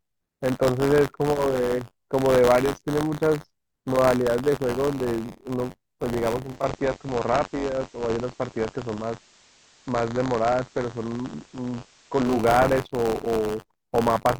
Entonces es como de, como de varias, tiene muchas modalidades de juego donde uno, pues digamos, son partidas como rápidas o hay unas partidas que son más más demoradas, pero son mm, con lugares o, o- o mapas